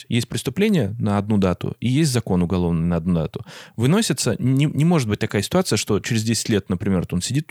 есть преступление на одну дату и есть закон уголовный на одну дату. Выносится, не, не может быть такая ситуация, что через 10 лет, например, он сидит в